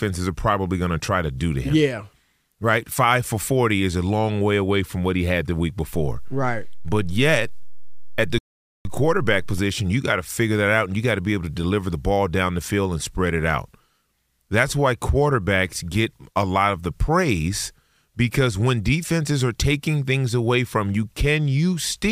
defenses are probably going to try to do to him. Yeah. Right? Five for 40 is a long way away from what he had the week before. Right. But yet, at the quarterback position, you got to figure that out and you got to be able to deliver the ball down the field and spread it out. That's why quarterbacks get a lot of the praise because when defenses are taking things away from you, can you